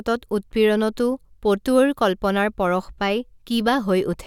কাকতত উৎপীড়নতো পটুৱৈৰ কল্পনাৰ পৰশ পাই কি বা হৈ